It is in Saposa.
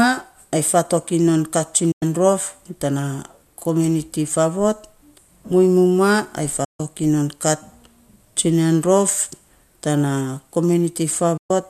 ai fatok iny non kat tsunia rof tana kominiti faavot, muiny numaa ai fatok iny non kat tsunian rof tana kominiti favot.